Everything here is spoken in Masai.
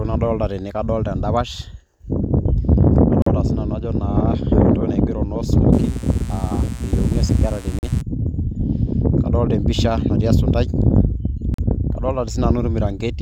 nadolta tene, kadolta endapash, nadolta sinanu ajo naa entoki naigero "No smoking " ,ah meyieuni osigara tene. Nadolta empisha tene natii esuntai, kadolta si nanu ormiranketi,